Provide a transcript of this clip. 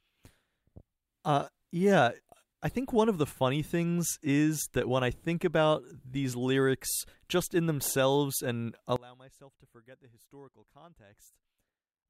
uh, yeah, I think one of the funny things is that when I think about these lyrics just in themselves and allow myself to forget the historical context,